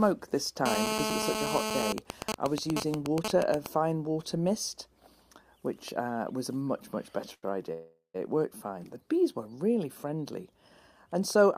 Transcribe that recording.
smoke this time, because it was such a hot day, I was using water, a fine water mist, which uh, was a much, much better idea. It worked fine. The bees were really friendly. And so